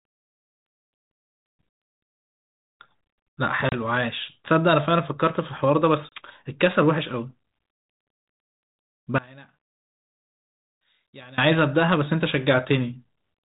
لا حلو عاش تصدق انا فعلا فكرت في الحوار ده بس الكسل وحش قوي بقى يعني يعني عايز ابداها بس انت شجعتني